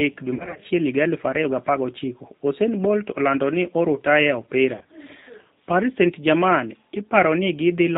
23.01.2019 Usain Bolt olando ni orutaya e opira ' Paris St-Germain iparo nigi dhi